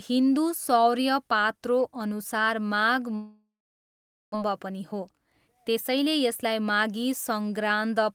हिन्दु सौर्य पात्रोअनुसार माघ पनि हो, त्यसैले यसलाई 'माघी सङ्ग्रान्द'